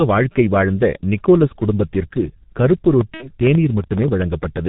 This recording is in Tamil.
வாழ்க்கை வாழ்ந்த நிக்கோலஸ் குடும்பத்திர்க்கு கறுப்பு ரொட்டி தேனீர் மட்டுமே வழங்கப்பட்டது.